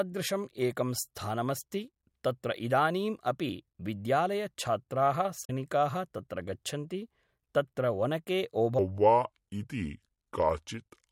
एतादृशम् एकं स्थानमस्ति तत्र इदानीम् अपि विद्यालयच्छात्राः सार्वजनिकाः तत्र गच्छन्ति तत्र वनके ओभव्वा इति काचित्